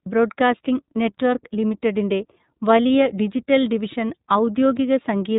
broadcasting network ലിമിറ്റഡിന്റെ വലിയ digital division ഔദ്യോഗിക സംഗീത